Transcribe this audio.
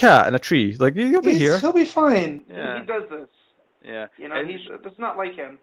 cat and a tree. Like he'll be he's, here, he'll be fine. Yeah. He, he does this. Yeah, you know, and he's she, that's not like him.